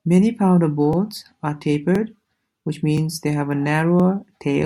Many powder boards are tapered, which means they have a narrower tail